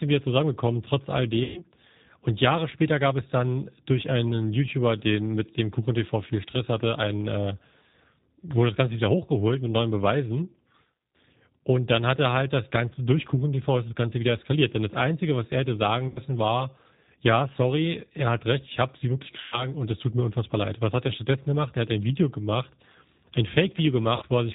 wieder zusammengekommen, trotz all dem. Und Jahre später gab es dann durch einen YouTuber, den mit dem Kuchen TV viel Stress hatte, einen äh, wurde das Ganze wieder hochgeholt mit neuen Beweisen. Und dann hat er halt das Ganze durch Kuchen-TV ist das Ganze wieder eskaliert. Denn das Einzige, was er hätte sagen müssen, war, ja, sorry, er hat recht, ich habe sie wirklich geschlagen und es tut mir unfassbar leid. Was hat er stattdessen gemacht? Er hat ein Video gemacht, ein Fake-Video gemacht, wo er sich